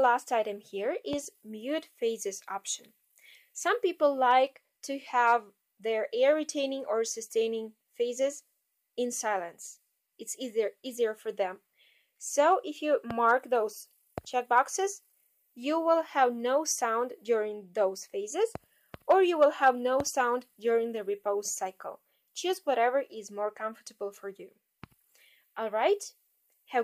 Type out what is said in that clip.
last item here is mute phases option. Some people like to have their air retaining or sustaining phases in silence. It's easier, easier for them. So if you mark those checkboxes, you will have no sound during those phases or you will have no sound during the repose cycle. Choose whatever is more comfortable for you. Alright, have